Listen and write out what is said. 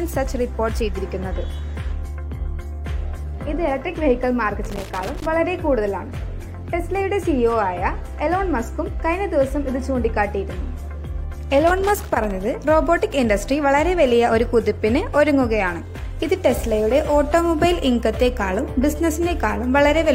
such report ചെയ്തിരിക്കുന്നത് ഇത് electric vehicle മാർക്കറ്റിനേക്കാളും വളരെ കൂടുതലാണ് ടെസ്ലയുടെ സിഇഒ e ആയ എലോൺ മസ്കും കഴിഞ്ഞ ദിവസം ഇത് ചൂണ്ടിക്കാട്ടിയിരുന്നു എലോൺ മസ്ക് പറഞ്ഞത് റോബോട്ടിക് ഇൻഡസ്ട്രി വളരെ വലിയ ഒരു കുതിപ്പിന് ഒരുങ്ങുകയാണ് ഇത് ടെസ്ലയുടെ ഓട്ടോമൊബൈൽ ഇൻകത്തെക്കാളും ബിസിനസ്സിനേക്കാളും വളരെ